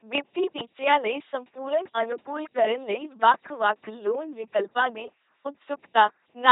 ਵਿੱਤੀ ਟੀਚਿਆਂ ਲਈ ਸੰਪੂਰਨ ਅਨੁਕੂਲ ਕਰਨ ਲਈ ਵੱਖ ਵੱਖ ਲੋਨ ਵਿਕਲਪਾਂ ਦੀ ਉਤਸੁਕਤਾ